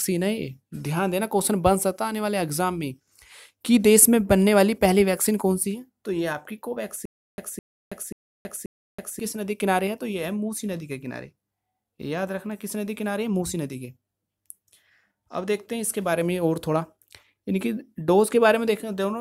है ये ध्यान देना क्वेश्चन बन सकता आने वाले एग्जाम में कि देश में बनने वाली पहली वैक्सीन कौन सी है तो ये आपकी कोवैक्सीन किस नदी किनारे है तो ये है मूसी नदी के किनारे याद रखना किस नदी किनारे है मूसी नदी के अब देखते हैं इसके बारे में और थोड़ा यानी कि डोज के बारे में देख दोनों